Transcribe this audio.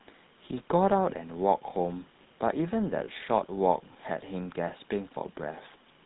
he got out and walked home but even that short walk had him gasping for breath